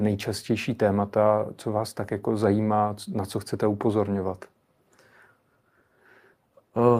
nejčastější témata, co vás tak jako zajímá, na co chcete upozorňovat? O,